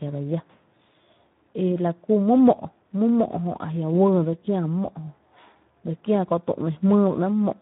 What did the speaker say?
dse iáá e la ku my mó’ a jia’ wee dse kiää my mó’ jö dse kiää’ kö tü ‘ni jmýy ba ‘nɇɇ’ my